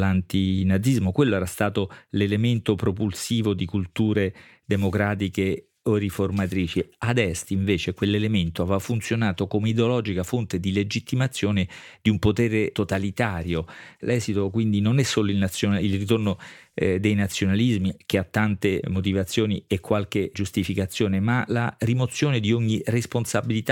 dall'antinazismo. Quello era stato l'elemento propulsivo di culture democratiche o riformatrici. Ad est invece quell'elemento aveva funzionato come ideologica fonte di legittimazione di un potere totalitario. L'esito quindi non è solo il, nazional- il ritorno eh, dei nazionalismi che ha tante motivazioni e qualche giustificazione, ma la rimozione di ogni responsabilità